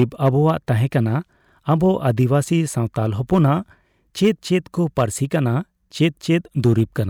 ᱟᱵᱚᱣᱟᱜ ᱛᱟᱦᱮᱸ ᱠᱟᱱᱟ ᱟᱵᱚ ᱟᱫᱤᱵᱟᱥᱤ ᱥᱟᱣᱛᱟᱞ ᱦᱚᱯᱚᱱᱟᱜ ᱪᱮᱫ ᱪᱮᱫ ᱠᱚ ᱯᱟᱨᱥᱤ ᱠᱟᱱᱟ ᱪᱮᱫ ᱪᱮᱫ ᱫᱩᱨᱤᱵ ᱠᱟᱱᱟ